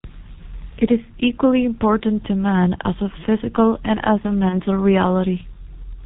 It is equally important to man as a physical and as a mental reality.